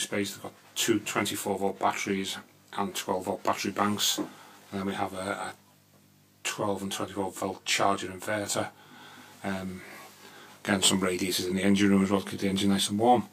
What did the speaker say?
space. They've got two 24 volt batteries and 12 volt battery banks. And then we have a, a 12 and 24 volt charger inverter. Um, again, some radiators in the engine room as well to keep the engine nice and warm.